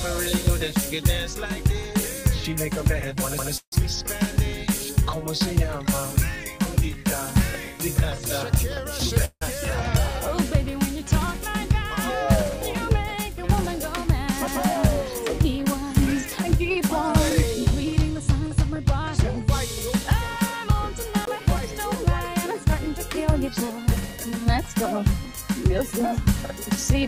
really knew that she could dance like this. She make a man wanna speak Spanish. Como se llama? Shakira, Shakira. Let's go. You'll See